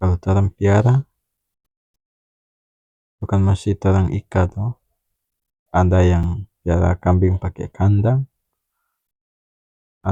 kalu torang piara itu kan musti torang ika to ada yang piara kambing pake kandang